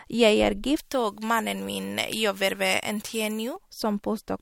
Jeg er gift, og mannen min jobber ved NTNU som